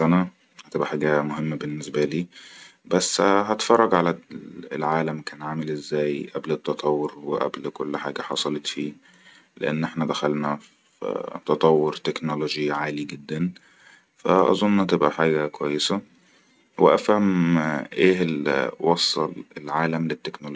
هتئا حاجه مهمه بالنسبة لي ولكن هتفرج على العالم كان عامل ازاي ئبل التطور وئبل كل حاجه حصلت فيه لأننا دخلنا في تطور تكنولوجيا عالي جدن فأظن أن تبقا حاجه كويسه وأفهم ايه يوصل العالم للتكنولوجيا